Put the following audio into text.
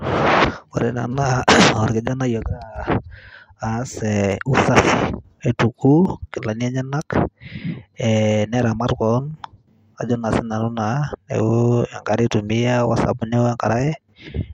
ore ena naa orkijanai ogira aas eh, usafi aituku inkilani enyenak eh, neramat koon ajo naa sinanu naa neeku enkare itumia wosabuni wenkaraye